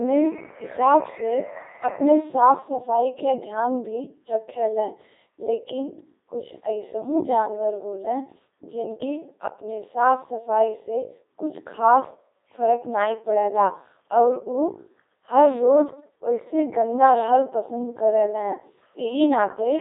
अपने हिसाब से अपने साफ सफाई के ध्यान भी रखेला, लेकिन कुछ अइसहू जनवर होला जेन्के अपने साफ सफाई से कुछ खास फरक नाहीं पाडेला अउर ऊ हर रोज ओइसे गंदा रहल पसन्द करेला एहिये नाते